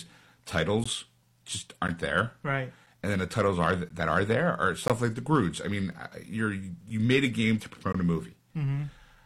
titles just aren't there. Right. And then the titles are th- that are there are stuff like the Croods. I mean, uh, you're you made a game to promote a movie, mm-hmm.